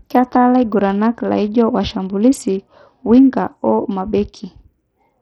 Ketaa laguranak laijo Washambulizi, Winga o Mabeki.